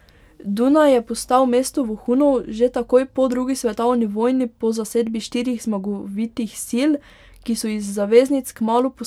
Dunaj je postal mesto vohunov že takoj po drugi svetovni vojni po zasedbi štirih zmagovitih sil, ki so iz zaveznic kmalu